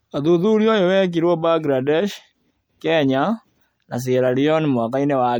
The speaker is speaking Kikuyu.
Ũthuthuria ũyũ wekirwo Bangladesh, Kenya, na Sierra Leone mwakainĩ wa